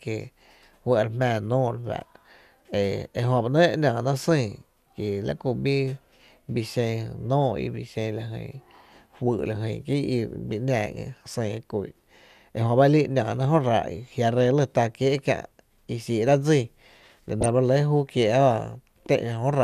ki juɇ’ re jmⱥⱥ nóó re juⱥⱥ’ra e jö ba ‘nɇ’ e ‘náá náá’ sÿÿ ki la ku bii xen jyn nóó i bi xen jyn juyy i, kí i i bii ‘náá jyn sÿÿ re k´’u’n ejö ba e lii ‘naá náá’ jö ráá’ i jia’ re tá kiee’ la nɇ ba e lɇ júú kiee’ áá té’n jö